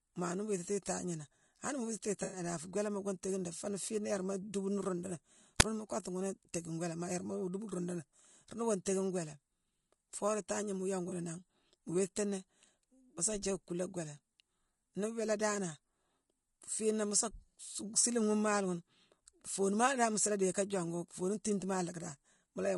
Maa nii mu wiititine itaagna nangh hani mu wiititine itaagna dan fuu gwééléma goo ntééckine déé. Fooni fiine yéérma duubuni ruundu ni ruune mu kottu ghunii tééckine gwéélé. Maa yéérma woo duubune ruunduni, ruune woo tééckine gwéélé foo worama itaagna mu yonguni nangh, mu wiitini, mu sa jiick kuula gwéélé. Nii wéélé danane, fiina mu sa suuck-siili ghune maale ghune foonu maala dan mu suula dééye ka jongu-foonu thiintimaa lacki dan mu la